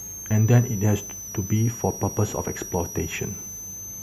and then it has to be for the purpose of exploitation